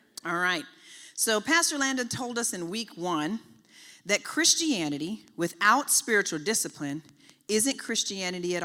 All right. So Pastor Landon told us in week one that Christianity without spiritual discipline isn't Christianity at